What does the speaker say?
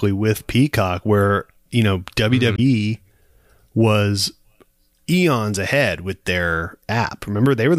with peacock where you know wwe mm. was eons ahead with their app remember they were